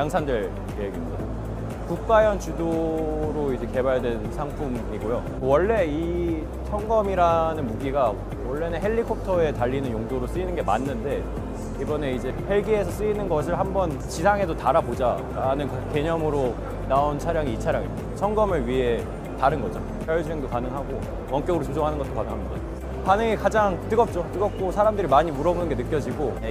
양산될 계획입니다. 국가연 주도로 이제 개발된 상품이고요. 원래 이 청검이라는 무기가 원래는 헬리콥터에 달리는 용도로 쓰이는 게 맞는데 이번에 이제 헬기에서 쓰이는 것을 한번 지상에도 달아보자라는 개념으로 나온 차량이 이 차량입니다. 청검을 위해 다른 거죠. 혈율주행도 가능하고 원격으로 조종하는 것도 가능합니다. 반응이 가장 뜨겁죠. 뜨겁고 사람들이 많이 물어보는 게 느껴지고 네,